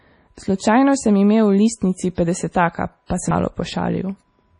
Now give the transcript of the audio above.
Slučajno sem imel v listnici petdesetaka, pa sem malo pošalil.